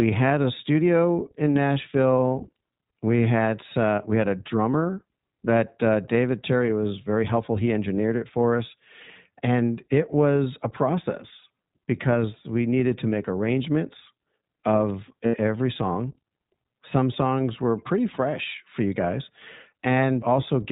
had a studio in Nashville. We had uh, we had a drummer that uh, David Terry was very helpful. He engineered it for us, and it was a process because we needed to make arrangements of every song. Some songs were pretty fresh for you guys, and also